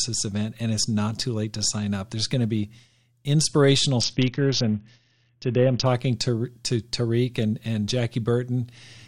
this event. And it's not too late to sign up. There's going to be inspirational speakers. And today I'm talking to, to Tarik and, and Jackie Burton,